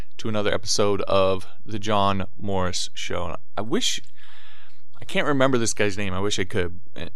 to another episode of The John Morris Show. I wish, I can't remember this guy's name. I wish I could.